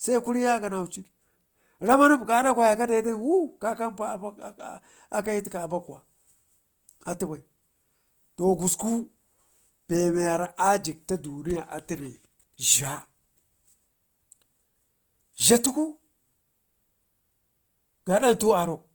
se ku ru yaganaucin ramma nipka ada kwaya kaɗeɗun wuu kakapa aka l'tika abakuwa atubai, to gusku be mii wara ajigta daniya atune dladal tuku gadda l'ntu aro